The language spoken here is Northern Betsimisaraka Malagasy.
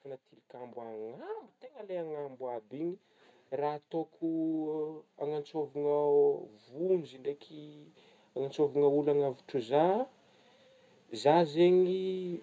tilikambo agnambo tegna le agnambo aby igny, raha ataoko anatsôvigna vonjy ndraiky anatsôvigna ôlo agnavotra zah, zah zegny